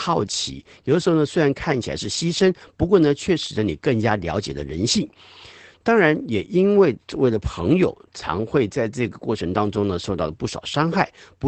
好奇。有的时候呢虽然看起来是牺牲，不过呢却使得你更加了解了人性。当然，也因为为了朋友，常会在这个过程当中呢，受到不少伤害，不